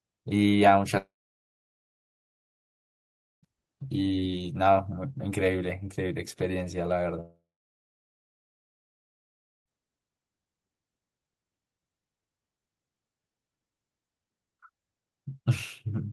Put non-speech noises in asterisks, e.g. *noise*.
y a muchas Y nada, muy- increíble, increíble experiencia, la verdad. *laughs*